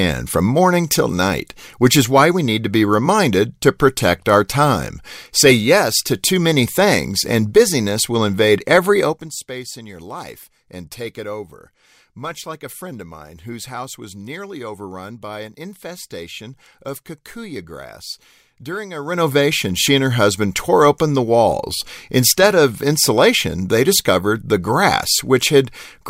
can, from morning till night, which is why we need to be reminded to protect our time. Say yes to too many things, and busyness will invade every open space in your life and take it over. Much like a friend of mine whose house was nearly overrun by an infestation of kikuyu grass. During a renovation, she and her husband tore open the walls. Instead of insulation, they discovered the grass, which had